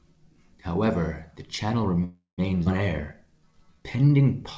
However the channel remains on air pending